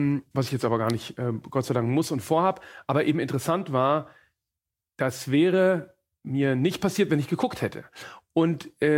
was ich jetzt aber gar nicht, äh, Gott sei Dank, muss und vorhab. Aber eben interessant war, das wäre mir nicht passiert, wenn ich geguckt hätte. Und,